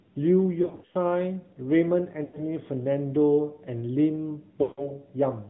Leu Yew Chye Raymond Anthony Fernando and Lim Bo Yam